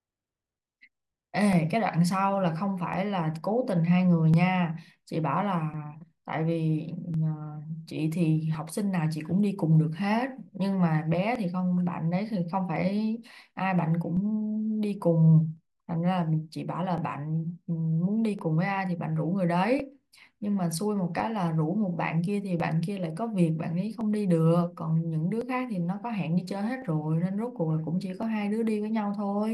Ê, cái đoạn sau là không phải là cố tình hai người nha chị bảo là tại vì ờ, chị thì học sinh nào chị cũng đi cùng được hết nhưng mà bé thì không bạn đấy thì không phải ai bạn cũng đi cùng thành ra là chị bảo là bạn ừ, muốn đi cùng với ai thì bạn rủ người đấy nhưng mà xui một cái là rủ một bạn kia thì bạn kia lại có việc bạn ấy không đi được còn những đứa khác thì nó có hẹn đi chơi hết rồi nên rốt cuộc là cũng chỉ có hai đứa đi với nhau thôi